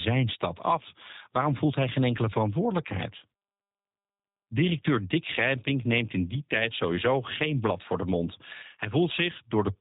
zijn stad af. Waarom voelt hij geen enkele verantwoordelijkheid? Directeur Dick Grijpink neemt in die tijd sowieso geen blad voor de mond. Hij voelt zich door de